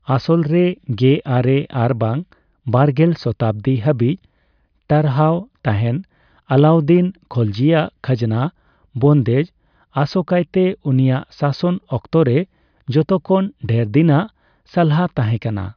ᱟᱥᱚᱞᱨᱮ ᱜᱮᱼᱟᱨᱮ ᱟᱨᱵᱟᱝ ᱵᱟᱨᱜᱮᱞ ᱥᱚᱛᱟᱵᱽᱫᱤ ᱦᱟᱹᱵᱤᱡ ᱴᱟᱨᱦᱟᱣ ᱛᱟᱦᱮᱱ ᱟᱞᱟᱭᱩᱫᱽᱫᱤᱱ ᱠᱷᱚᱞᱡᱤᱭᱟᱜ ᱠᱷᱟᱡᱽᱱᱟ ᱵᱚᱱᱫᱷᱮᱡᱽ, ᱟᱥᱠᱟᱭᱛᱮ ᱩᱱᱤᱭᱟᱜ ᱥᱟᱥᱚᱱ ᱚᱠᱛᱚᱨᱮ ᱡᱚᱛᱚᱠᱷᱚᱱ ᱰᱷᱮᱨᱫᱤᱱᱟᱜ ᱥᱟᱞᱦᱟ ᱛᱟᱦᱮᱸᱠᱟᱱᱟ ᱾